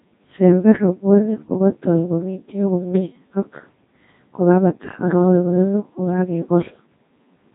Sember rabwonik kokatoi kobityo komye ak ak kokebata arawek oeng'u kokakekol